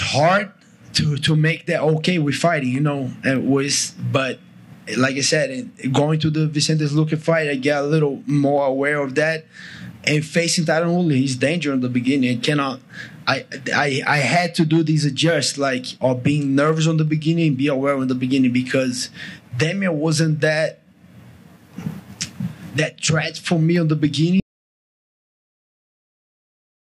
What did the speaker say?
hard to to make that okay. with fighting, you know. It was, but like I said, going to the Vicente Luque fight, I get a little more aware of that. And facing Tyron Woodley, he's dangerous in the beginning. I cannot I, I I had to do these adjust like or being nervous on the beginning, be aware on the beginning because Demian wasn't that that threat for me on the beginning